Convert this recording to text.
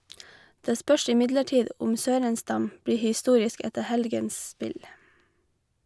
Det spørs imidlertid om Sörenstam blir historisk etter helgens spill.